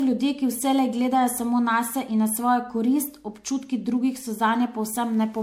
ljudje, ki vselej gledajo samo nase in na svojo korist, občutki drugih so zanje povsem